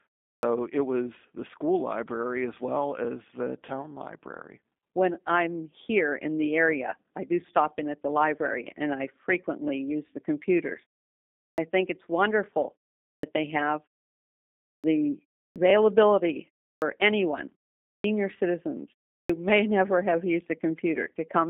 So it was the school library as well as the town library. When I'm here in the area, I do stop in at the library and I frequently use the computers. I think it's wonderful that they have the availability for anyone, senior citizens who may never have used a computer, to come